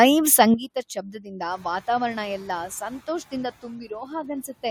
Live ಸಂಗೀತದ್ ಶಬ್ದದಿಂದ ವಾತಾವರಣ ಎಲ್ಲ ಸಂತೋಷ್ದಿಂದ‌ ತುಂಬಿರೋ ಹಾಗನ್ಸತ್ತೆ.